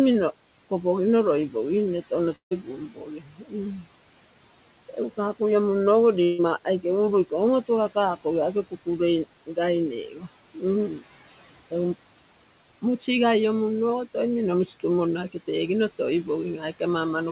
mino kopogino loipogimne touno pumpogimme m-egu kaku iomunnogo ligoma aike ulu iko on-otugakakogi aike kukurei gainlego m-egu musiga iomunnogo toi minno musi tumonno aike tegino toipogim, aike ama-aman